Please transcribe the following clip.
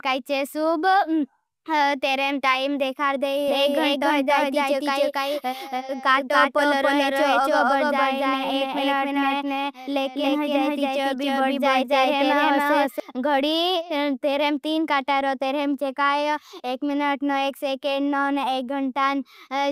काई चो सुब, तेरें टाइम देखार देई, एक घंटा हो जाए। त ती चो भी बढ़ जाए, तेरें होसे घड़ी, तेरें तीन काटा रो। तेरें चो काई एक मिनटनो, एक सेकेननो, न एक घंटान,